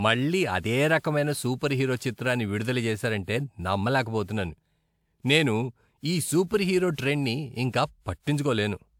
మళ్ళీ అదే రకమైన సూపర్ హీరో చిత్రాన్ని విడుదల చేసారంటే నమ్మలేకపోతున్నాను. నేను ఈ సూపర్హీరో ట్రెండ్ని ఇంక పట్టించుకోలేను.